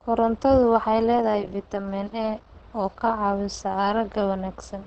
Karootadu waxay leedahay fiitamiin A oo ka caawiya aragga wanaagsan.